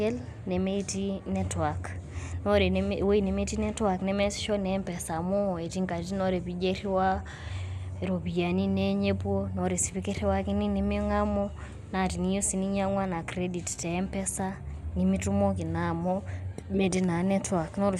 nemetii network, naa ore ewuei nemetii network nemeasisho naa empesa amu eti nkataitin nijo airiwaa iropiani neeny epuo naa ore sii pee kiriwakini neming'amu, naa teniyeu sii ninyang'u anaa credit te empesa nemitumoki naa amu metii network. Naa ore